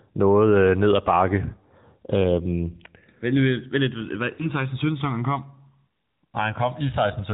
noget øh, ned ad bakke. Øhm, vel, vel, vel, inden 16-17 sæsonen kom? Nej, han kom i 16-17